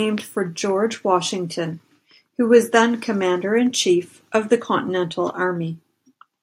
named for George Washington, who was then commander-in-chief of the Continental Army.